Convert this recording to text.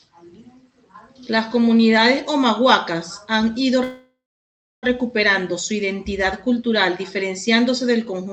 Las comunidades omaguacas han ido recuperando su identidad cultural diferenciándose del conjunto